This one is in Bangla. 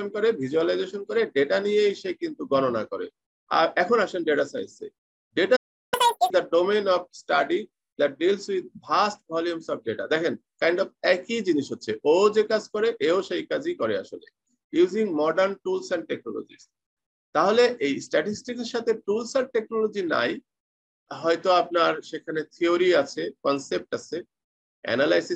করে ভিজুয়ালাইজেশন করে ডেটা নিয়েই সে কিন্তু গণনা করে আর এখন আসেন ডেটা সায়েন্সে data science is the domain of study that deals with vast volumes of data দেখেন কাইন্ড অফ একই জিনিস হচ্ছে ও যে কাজ করে এও সেই কাজই করে আসলে using modern tools and technologies তাহলে এই স্ট্যাটিস্টিক্সের সাথে টুলস আর টেকনোলজি নাই হয়তো আপনার সেখানে থিওরি আছে কনসেপ্ট আছে অ্যানালাইসিস